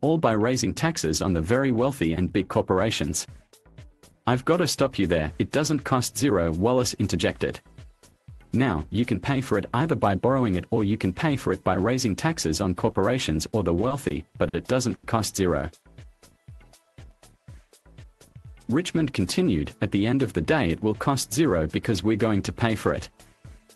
all by raising taxes on the very wealthy and big corporations. I've got to stop you there, it doesn't cost zero, Wallace interjected. Now, you can pay for it either by borrowing it or you can pay for it by raising taxes on corporations or the wealthy, but it doesn't cost zero. Richmond continued, at the end of the day it will cost zero because we're going to pay for it.